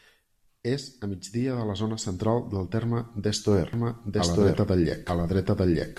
És a migdia de la zona central del terme d'Estoer, a la dreta del Llec.